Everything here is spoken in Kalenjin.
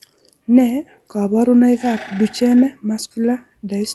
Nee kabarunoikab Duchenne muscular